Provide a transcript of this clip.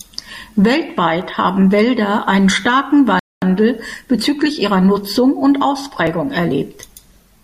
Weltweit haben Wälder einen starken Wandel bezüglich ihrer Nutzung und Ausprägung erlebt.